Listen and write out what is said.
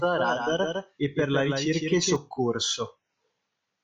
radar e per la ricerca e soccorso.